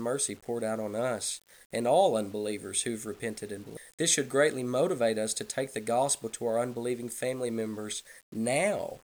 mercy poured out on us and all unbelievers who've repented and believed. This should greatly motivate us to take the gospel to our unbelieving family members now.